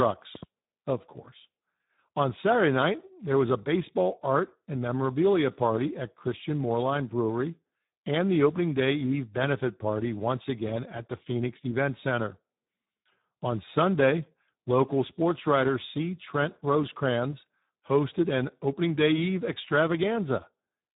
trucks, of course. On Saturday night, there was a baseball art and memorabilia party at Christian Moerlein Brewery and the opening day Eve benefit party once again at the Phoenix Event Center. On Sunday, local sports writer C. Trent Rosecrans hosted an opening day Eve extravaganza